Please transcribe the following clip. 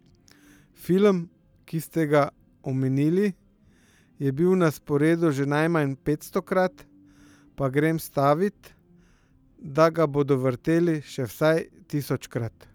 Film, ki ste ga omenili, je bil na sporedu že najmanj petstokrat, pa grem stavit, da ga bodo vrteli še vsaj tisočkrat.